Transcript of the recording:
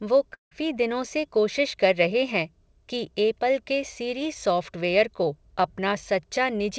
वो काफ़ी दिनों से कोशिश कर रहे हैं, कि एपल के सीरी सॉफ़्टवेयर को अपना सच्चा निजी